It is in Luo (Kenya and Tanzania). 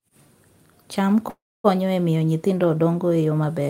cham konyo e miyo nyithindo dongo e yo maber